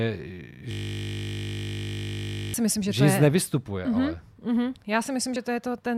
že si myslím, že, že to je... Že nevystupuje, mm-hmm, ale... Mm-hmm. Já si myslím, že to je to ten,